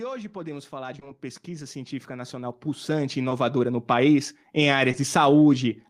hoje podemos falar de uma pesquisa científica nacional pulsante e inovadora no país, em áreas de saúde,